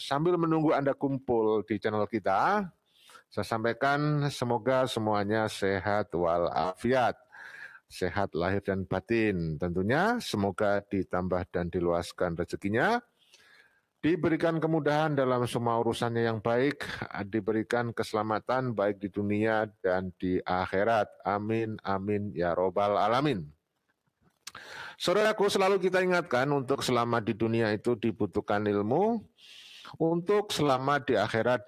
sambil menunggu Anda kumpul di channel kita, saya sampaikan semoga semuanya sehat walafiat sehat lahir dan batin. Tentunya semoga ditambah dan diluaskan rezekinya. Diberikan kemudahan dalam semua urusannya yang baik, diberikan keselamatan baik di dunia dan di akhirat. Amin, amin, ya robbal alamin. Saudaraku selalu kita ingatkan untuk selama di dunia itu dibutuhkan ilmu, untuk selama di akhirat